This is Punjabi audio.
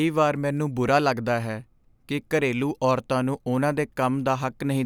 ਵਾਰ ਮੈਨੂੰ ਬੁਰਾ ਲੱਗਦਾ ਹੈ ਕਿ ਘਰੇਲੂ ਔਰਤਾਂ ਨੂੰ ਉਨ੍ਹਾਂ ਦੇ ਕੰਮ ਦਾ ਹੱਕ ਨਹੀਂ